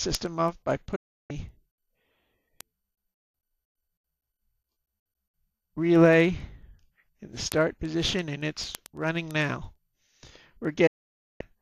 system off by putting the relay in the start position and it's running now. We're